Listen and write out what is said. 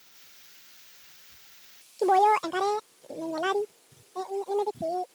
kibooyo enkare nainyaleri